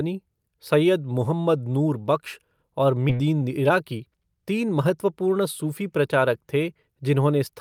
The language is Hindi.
सैयद मुहम्मद नूर बख्श और शमसुद्दीन इराकी, तीन महत्वपूर्ण सूफ़ी प्रचारक थे जिन्होंने